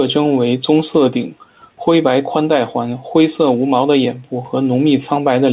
征为棕色顶、灰白宽带环、灰色无毛的眼部和浓密苍白的